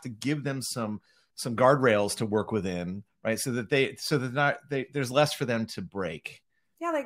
to give them some some guardrails to work within, right? So that they so that not they, there's less for them to break. Yeah, like